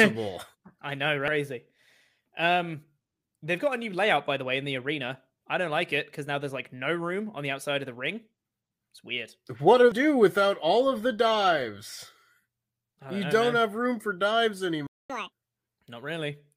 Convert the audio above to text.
I know, right? crazy. Um, they've got a new layout by the way in the arena. I don't like it because now there's like no room on the outside of the ring. It's weird. What are do without all of the dives? Don't you know, don't man. have room for dives anymore. Not really.